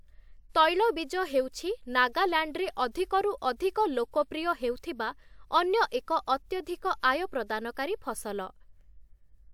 ତୈଳବୀଜ ହେଉଛି ନାଗାଲାଣ୍ଡରେ ଅଧିକରୁ ଅଧିକ ଲୋକପ୍ରିୟ ହେଉଥିବା ଅନ୍ୟ ଏକ ଅତ୍ୟଧିକ ଆୟ ପ୍ରଦାନକାରୀ ଫସଲ ।